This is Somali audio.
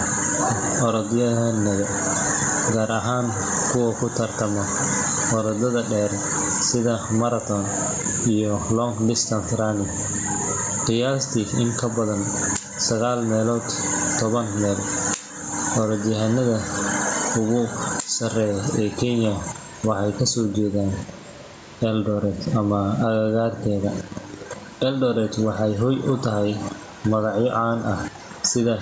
orodyahannada, gaar ahaan kuwa ku tartama orodada dheer sida marathon iyo long-distance running. Qiyaastii in ka badan sagaal meelood toban meel orodyahannada ugu sarreeya ee Kenya waxay kasoo jeedaan Eldoret ama agagaarkeeda. Eldoret waxay hoy u tahay magacyo caan ah sida